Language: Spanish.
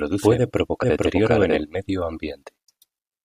produce, puede provocar deterioro en el medio ambiente.